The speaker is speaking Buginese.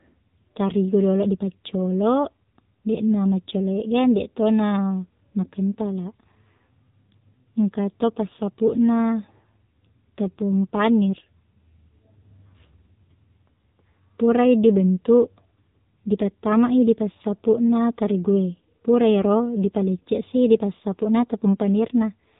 Tarigu doloq dipaccoloq deqna maccoloq e ga deq to na makentalaq engka to passapuqna tepung panir purai dibentuk dipattama i dipassapuqna terigu e pura ero dipalecceqsi dipassapuqna tepung panirna